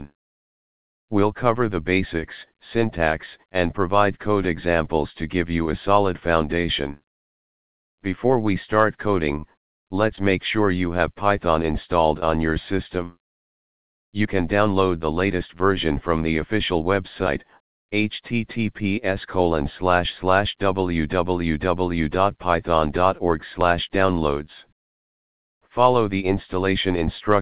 We'll cover the basics, syntax, and provide code examples to give you a solid foundation. Before we start coding, let's make sure you have Python installed on your system. You can download the latest version from the official website, https colon slash slash www.python.org slash downloads. Follow the installation instructions